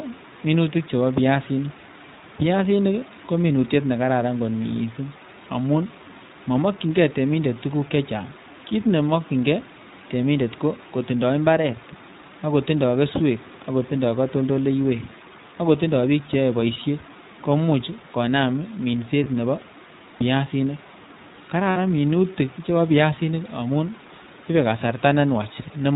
minutiet neboo biasinik, biasinik ko minutiet nekararan kot mising amuun momokying'e temindet tukuk chechang, kiit nemokying'e temindet ko kotindo imbaret ak kotindo keswek ak kotindo katoldoiwek ak kotindo biik cheyoe boishet komuuch konam minset neboo biasinik, kararan minuti chuu boo biasinik amuun ibee kasarta nenwach